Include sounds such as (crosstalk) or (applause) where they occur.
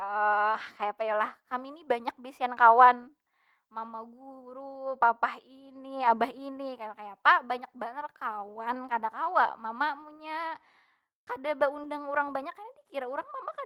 (hesitation) kayapa yo lah? Kami ni banyak bisian kawan, mama guru, papah ini, abah ini, (unintelligible) kayapa banyak banar kawan. Kada kawa mama munya kada beundang urang banyak, kena dikira urang mama